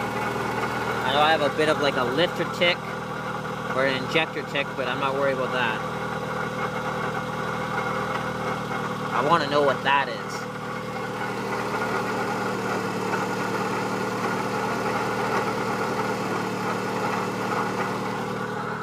I have a bit of like a lifter tick or an injector tick, but I'm not worried about that. I want to know what that is.